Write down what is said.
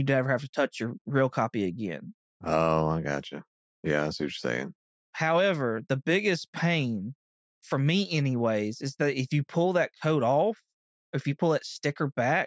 would never have to touch your real copy again. Oh, I gotcha. Yeah, I see what you're saying. However, the biggest pain for me, anyways, is that if you pull that code off, if you pull that sticker back,